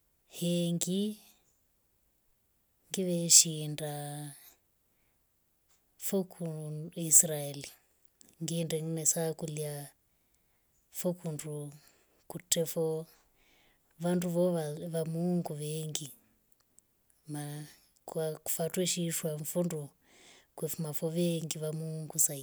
hengi ngiveshiinda fukun israeli ngeenda nne sokulya fukundu kutye foo vandu vwa mungu vengi na kufwa tweishwa mfondu kwemfuma vainga mungu